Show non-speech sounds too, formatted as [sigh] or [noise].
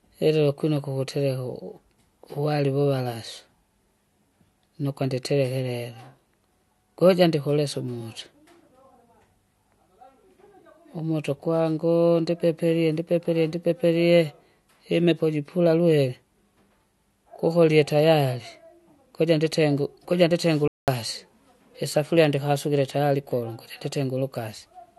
ili lukwine ukughutereka u- uwari wuvalasu. Nukwende nditerekerera, [noise] koja ndikulise umoto, [noise] [noise] umoto kwangu ndipepelie ndipepelie ndipepelie, imepo jipula lwele, [noise] kukolie tayari [noise] kuja nditengu kuja nditengu ulukasi, [noise] isafuria ndikasukile tayari kuula nguja njitengu ulukasi, [noise]